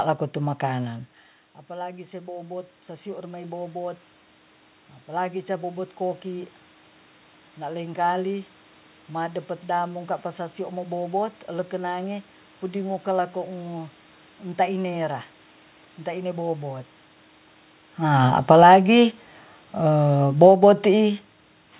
ti makanan apalagi sebobot sasiur mai bobot apalagi ca bobot koki na lengkali madepat damung kasapasio mo bobot elekenage pudimokallaku mo tainera taine bobot a apalagi bobot bobot tii